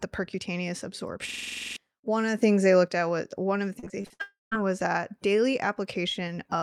the percutaneous absorption, one of the things they looked at was one of the things they found was that daily application